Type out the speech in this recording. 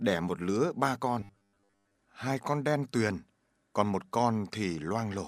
Đẻ một lứa ba con Hai con đen tuyền Còn một con thì loang lổ